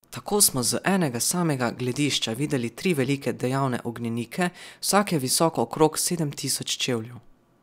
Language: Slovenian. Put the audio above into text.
Tako smo z enega samega gledišča videli tri velike dejavne ognjenike, vsak je visok okrog sedem tisoč čevljev.